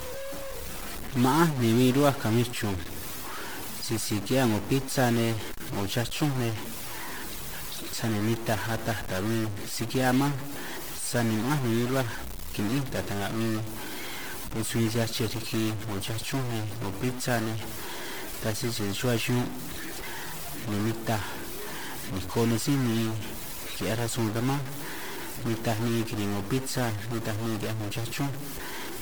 Ma'ánj ni bin rruhuáj gachuin chunj sisi ki'hiaj 'ngo pitsa nej 'ngo chachúnj nej sani nitaj ataj taj bin si ki'hiá mánj, sani ma'ánj ni bin rruhuaj kini'ín taj ta'nga bin achej riki 'ngo chachúnj nej 'ngo pitsa nej taj sisi chuhua chiñún' ni nitaj niko nej sí' ni'in ki'hiaj rasun ta mánj, nitaj ni'in kiri 'ngo pitsa nitaj ni'in ki'hiaj 'ngo chachúnj,